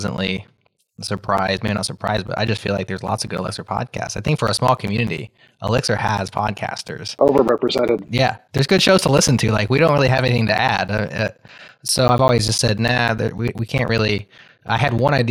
pleasantly surprised, maybe not surprised, but I just feel like there's lots of good Elixir podcasts. I think for a small community, Elixir has podcasters overrepresented. Yeah, there's good shows to listen to. Like we don't really have anything to add, uh, uh, so I've always just said, nah, we we can't really. I had one idea